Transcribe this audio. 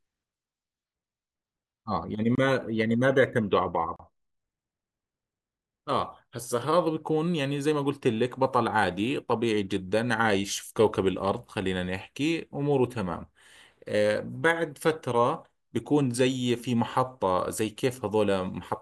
اه يعني ما يعني ما بيعتمدوا على بعض اه هسا هذا بيكون يعني زي ما قلت لك بطل عادي طبيعي جدا عايش في كوكب الأرض خلينا نحكي أموره تمام آه، بعد فترة بيكون زي في محطة زي كيف هذول محطات